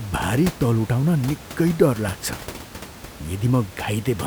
भारी तौल उठाउन निकै डर लाग्छ। यदि म घाइते